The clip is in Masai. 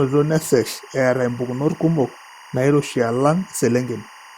oonotito nesesh eeta impukunot kumok nairoshi alang' iselengen.